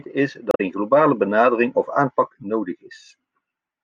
is dat een globale benadering of aanpak nodig is .